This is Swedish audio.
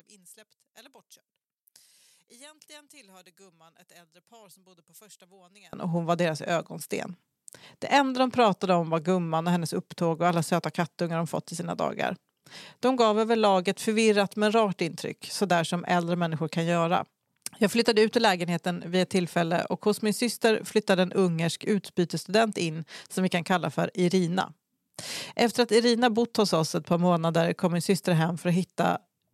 blev insläppt eller bortkörd. Egentligen tillhörde gumman ett äldre par som bodde på första våningen och hon var deras ögonsten. Det enda de pratade om var gumman och hennes upptåg och alla söta kattungar de fått i sina dagar. De gav överlag ett förvirrat men rart intryck, så där som äldre människor kan göra. Jag flyttade ut ur lägenheten vid ett tillfälle och hos min syster flyttade en ungersk utbytesstudent in som vi kan kalla för Irina. Efter att Irina bott hos oss ett par månader kom min syster hem för att hitta